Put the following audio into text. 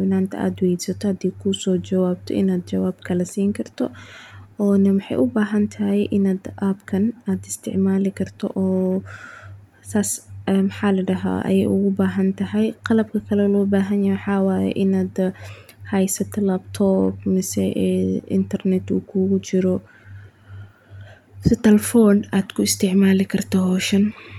inaad isticmaala karto, inaad haysato inarneet, si telefoon aad ku isticmaali karto howshan.